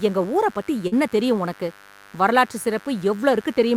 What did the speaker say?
எங்க ஊரப் பத்தி என்னத் தெரியும் உனக்கு? வரலாற்று சிறப்பு எவ்ளோ இருக்குத் தெரியுமா